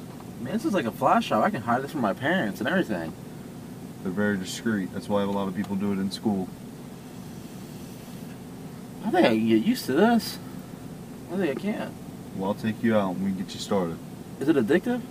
Man, this is like a flash shop. I can hide this from my parents and everything. They're very discreet. That's why a lot of people do it in school. I think I can get used to this. I think I can. Well, I'll take you out and we can get you started. Is it addictive?